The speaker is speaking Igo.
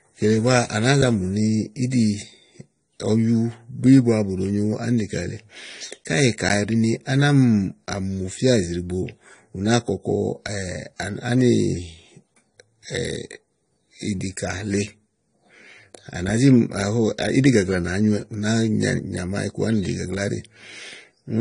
Kele búáà à nàáa za nu íɖì, ayubí kpibua bu ɖo nyo ánìɖìkà lèe, káèè kayi á nà mì mùfía ìzì ɖiígbo, ù nàáa kɔkɔ áni ánìɖìkà lèe, íɖìgagla nàáa nyówɛɛ̀. Ú nàáa nyàmà iku ániɖìkà búá áɖì. Úni